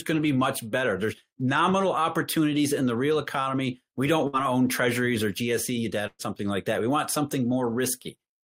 going to be much better. There's nominal opportunities in the real economy. We don't want to own treasuries or GSE debt or something like that. We want something more risky.